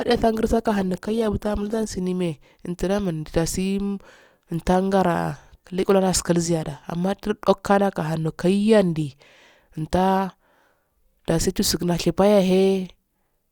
hengarsu da hun kaiya wudansi ne dasi nfan gara tekgo ndal kusine me utra mun dasi ntan gara tekgo nda kusi yada amma bulkadan ahardu kaiyya di nda dasi jususi nda shiwgwaye yahe